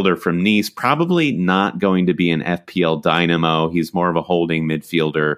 from Nice. Probably not going to be an FPL dynamo. He's more of a holding midfielder.